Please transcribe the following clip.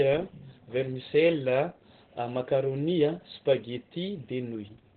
a, vermicelles a, a macaroni a, spaghetti de nouilles.